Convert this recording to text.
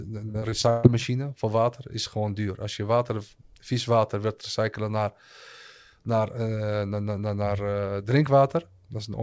een recyclemachine voor water is gewoon duur. Als je water, vies water wilt recyclen naar naar, eh, naar, naar, eh, naar drinkwater. Dat is een